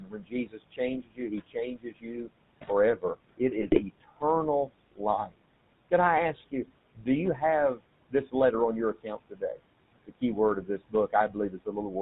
when Jesus changes you, he changes you forever. It is eternal life. Could I ask you, do you have this letter on your account today? The key word of this book, I believe, is the little